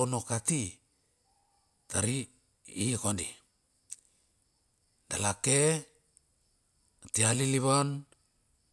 ono kati. Tar i ikondi, dala ke atia lilivan,